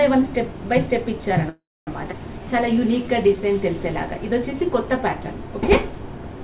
by one step by step ఇచ్చారనమాట చాలా యూనిక్గా డిజైన్ తెలిసేలాగా ఇది వచ్చేసి కొత్త ప్యాటర్న్ ఓకే